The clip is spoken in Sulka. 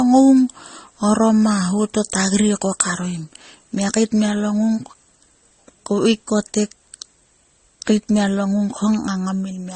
ngoung orormo hi ruk ngatta gri ngro yim. Miak keit miallo ngoung kveik kottek, keit miallo ngoung khong